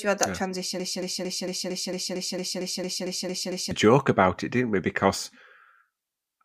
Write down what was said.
you had that yeah. transition joke about it, didn't we? Because